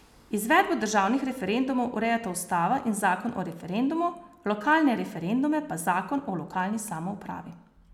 Izvedbo državnih referendumov urejata Ustava in Zakon o referendumu, lokalne referendume pa Zakon o lokalni samoupravi.